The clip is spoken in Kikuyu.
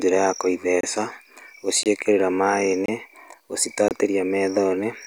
njĩra ya gũitheca , gũciĩkĩrĩra maaĩ-inĩ, gũcitatĩria maitho-inĩ